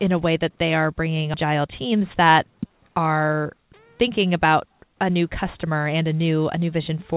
in a way that they are bringing agile teams that are thinking about a new customer and a new a new vision for